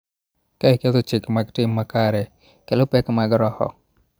Kae ketho chike mag tim makare kelo pek mag roho.